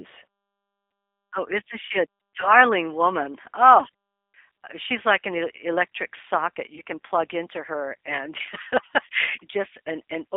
Oh, isn't she a darling woman? Oh, she's like an electric socket you can plug into her and just an, an